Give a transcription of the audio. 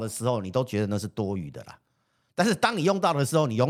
的时候，你都觉得那是多余的啦。但是当你用到的时候，你永